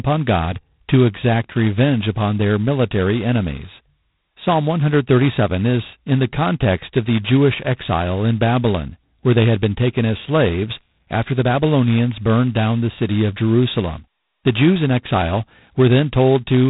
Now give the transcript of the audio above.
upon God to exact revenge upon their military enemies. Psalm 137 is in the context of the Jewish exile in Babylon, where they had been taken as slaves after the Babylonians burned down the city of Jerusalem. The Jews in exile were then told to